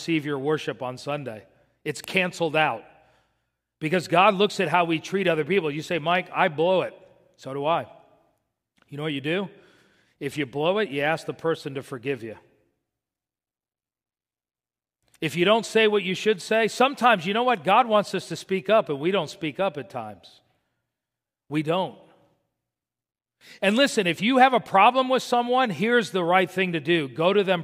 receive your worship on Sunday. It's canceled out. Because God looks at how we treat other people. You say, Mike, I blow it. So do I. You know what you do? If you blow it, you ask the person to forgive you. If you don't say what you should say, sometimes, you know what? God wants us to speak up, and we don't speak up at times. We don't. And listen, if you have a problem with someone, here's the right thing to do go to them